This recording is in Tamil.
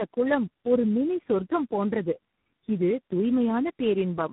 குளம் ஒரு மினி சொர்க்கம் போன்றது, இது தூய்மையான பேரின்பம்.